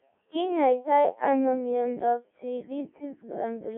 Kinyaitai anoi miondap cheilitis